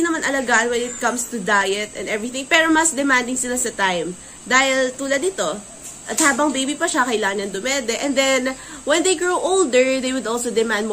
naman alagaan when it comes to diet and everything, pero mas demanding sila sa time. Dahil tulad dito, at habang baby pa siya, kailangan dumede. And then, when they grow older, they would also demand more